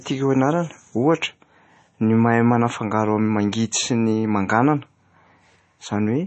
tiako hianarana ohatra ny mahay manafangaro am'mangidy sy ny manganana. Zany hoe